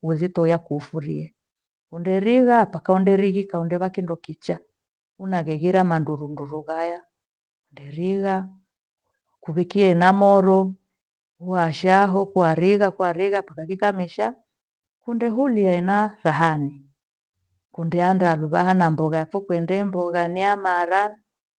wezito yakumfurie. Underigha mpaka underithika undeva kindo kichaa unageghira mandurundu rundu rugaya nderigha kuwikie ena moro uwashao kuarigha kuarighaa kunevika misha kundehulia ena sahani. Kundeandaa luvaha na mbogha yapho kuinde mbogha niamara.